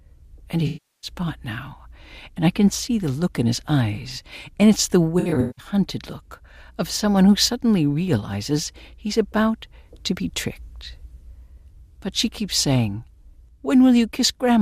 And he's spot now, and I can see the look in his eyes, and it's the wary, hunted look of someone who suddenly realizes he's about to be tricked. But she keeps saying, When will you kiss grandma?